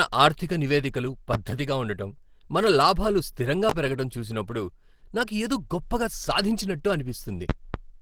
ఆర్థిక నివేదికలు పద్దతిగా ఉండటం, మన లాభాలు స్థిరంగా పెరగడం చూసినప్పుడు నాకు ఏదో గొప్పగా సాధించినట్టు అనిపిస్తుంది